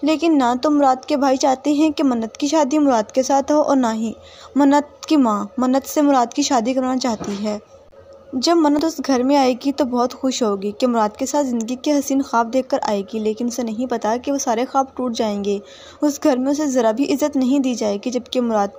लेकिन ना तो मुराद के भाई चाहते हैं कि मन्नत की शादी मुराद के साथ हो और ना ही मन्नत की माँ मन्नत से मुराद की शादी करना चाहती है जब मन्नत उस घर में आएगी तो बहुत खुश होगी कि मुराद के साथ ज़िंदगी के हसीन ख्वाब देखकर आएगी लेकिन उसे नहीं पता कि वो सारे ख्वाब टूट जाएंगे उस घर में उसे ज़रा भी इज़्ज़त नहीं दी जाएगी जबकि मुराद